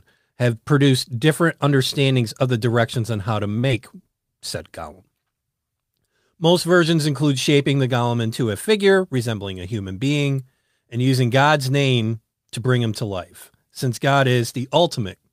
have produced different understandings of the directions on how to make said golem. Most versions include shaping the golem into a figure resembling a human being and using God's name to bring him to life, since God is the ultimate